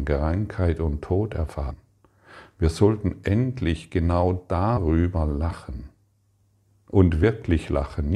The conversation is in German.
Krankheit und Tod erfahren? Wir sollten endlich genau darüber lachen und wirklich lachen,